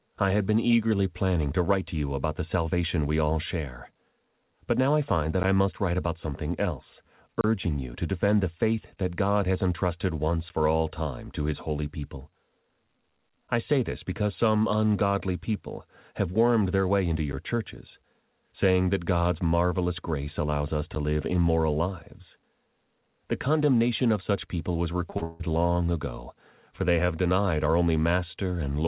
I had been eagerly planning to write to you about the salvation we all share. But now I find that I must write about something else, urging you to defend the faith that God has entrusted once for all time to his holy people. I say this because some ungodly people have wormed their way into your churches, saying that God's marvelous grace allows us to live immoral lives. The condemnation of such people was recorded long ago for they have denied our only Master and